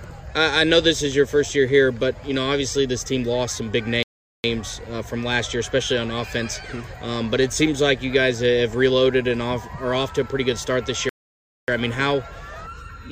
I, I know this is your first year here, but you know obviously this team lost some big names uh, from last year, especially on offense. Mm-hmm. Um, but it seems like you guys have reloaded and off, are off to a pretty good start this year. I mean, how you know much of a force can